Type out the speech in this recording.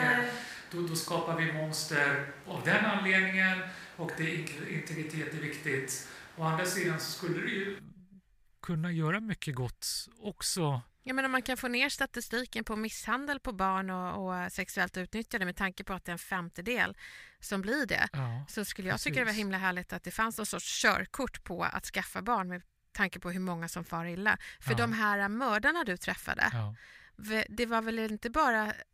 då, då, skapar vi monster av den anledningen och det integritet är viktigt. Å andra sidan så skulle det ju kunna göra mycket gott också jag menar, man kan få ner statistiken på misshandel på barn och, och sexuellt utnyttjande med tanke på att det är en femtedel som blir det. Ja, så skulle jag precis. tycka det var himla härligt att det fanns någon sorts körkort på att skaffa barn med tanke på hur många som far illa. För ja. de här mördarna du träffade ja det var väl inte bara